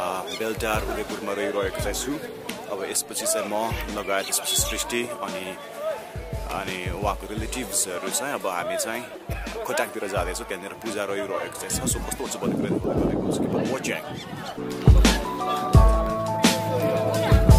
बेलटार उदयपुरमा रहिरहेको चाहिँ छु अब यसपछि चाहिँ म लगायत यसपछि सृष्टि अनि अनि उहाँको रिलेटिभ्सहरू चाहिँ अब हामी चाहिँ खोटाङतिर जाँदैछौँ त्यहाँनिर पूजा रहिरहेको चाहिँ छ सो कस्तो हुन्छ भन्ने कुरा गरेको छु कि वाच